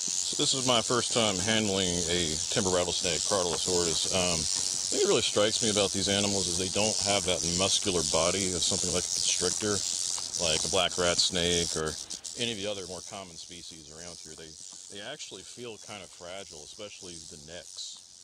This is my first time handling a timber rattlesnake, Crotalus horridus. Um, thing that really strikes me about these animals is they don't have that muscular body of something like a constrictor, like a black rat snake or any of the other more common species around here. They, they actually feel kind of fragile, especially the necks.